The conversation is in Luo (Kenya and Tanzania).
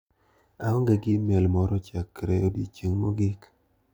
aong'e gi imel moro chakre odiochieng' mogik.